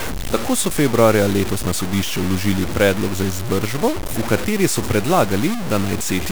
Tako so februarja letos na sodišče vložili predlog za izvršbo, v kateri so predlagali, da naj Cetis